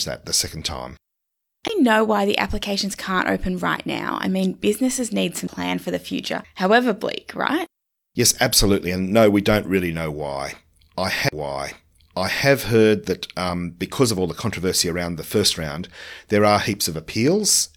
that the second time. we know why the applications can't open right now? I mean, businesses need some plan for the future, however bleak, right? Yes, absolutely. And no, we don't really know why. I have heard that um, because of all the controversy around the first round, there are heaps of appeals